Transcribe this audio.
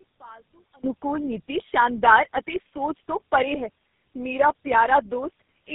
ਪਾਲਤੂ ਅਨੁਕੂਲ ਨੀਤੀ ਸ਼ਾਨਦਾਰ ਅਤੇ ਸੋਚ ਤੋਂ ਪਰੇ ਹੈ ਮੇਰਾ ਪਿਆਰਾ ਦੋਸਤ